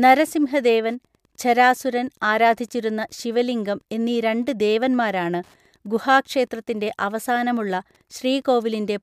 നരസിംഹദേവൻ, ഝരാസുരൻ ആരാധിച്ചിരുന്ന ശിവലിംഗം എന്നീ രണ്ട് ദേവന്മാരാണ് ഗുഹാക്ഷേത്രത്തിന്റെ അവസാനമുള്ള ശ്രീകോവിലിന്റെ